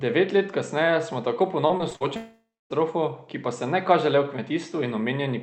Devet let kasneje smo tako ponovno soočeni katastrofo, ki pa se ne kaže le v kmetijstvu in omejeni